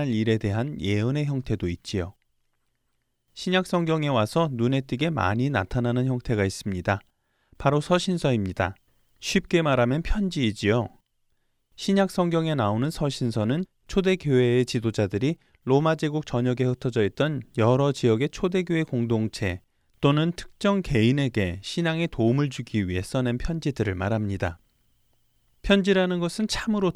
일에 대한 예언의 형태도 있지요. 신약 성경에 와서 눈에 띄게 많이 나타나는 형태가 있습니다. 바로 서신서입니다. 쉽게 말하면 편지이지요. 신약 성경에 나오는 서신서는 초대교회의 지도자들이 로마 제국 전역에 흩어져 있던 여러 지역의 초대교회 공동체 또는 특정 개인에게 신앙에 도움을 주기 위해 써낸 편지들을 말합니다. 편지라는 것은 참으로